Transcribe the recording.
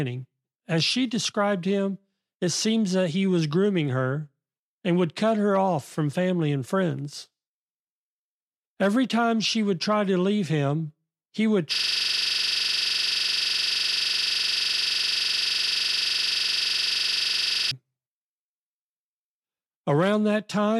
As she described him, it seems that he was grooming her and would cut her off from family and friends. Every time she would try to leave him, he would Around that time,